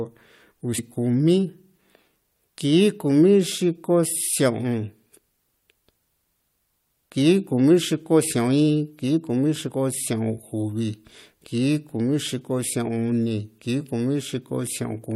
usi kumi, kii kumi xiko sia´un, kii kumi xiko sia´un in, kii kumi xiko sia´un uvi, kii kumi xiko sia´un uni, kii kumi xiko sia´un